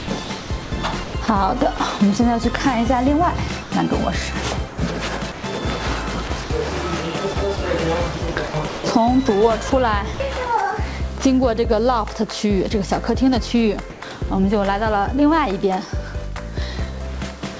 好的，我们现在去看一下另外两个卧室。从主卧出来。经过这个 loft 区域，这个小客厅的区域，我们就来到了另外一边。